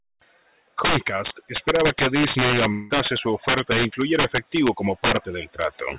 Comcast esperaba que Disney aumentase su oferta e incluyera efectivo como parte del trato.